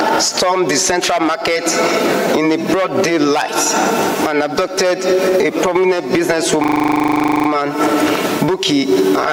stormed the central market in the broad daylight and abducted a prominent businesswoman, Buki,